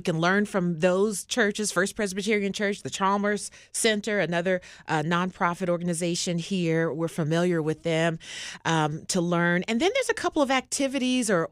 can learn from those churches, First Presbyterian Church, the Chalmers Center, another uh, nonprofit organization here. We're familiar with them um, to learn. And then there's a couple of activities or,